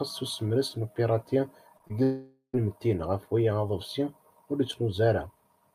s usemres n upirati deg inmettiyen, ɣef waya, aḍebsi ur yettnuzu ara.